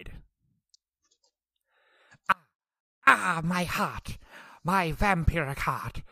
ah, my heart, my vampiric heart,